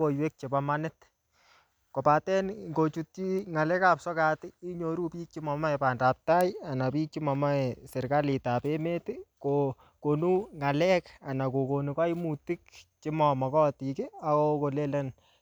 logoywek chebo imanit. Kobaten ingochutyi ngalekab sokat inyoru biik che momoe bandab tai anan biik chemomoe sergalitab emet kokonu ngakek anan kokonu kaimutik che mamogotin ak kolenen